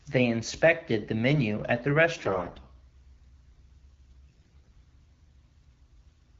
They inspected the menu at the restaurant.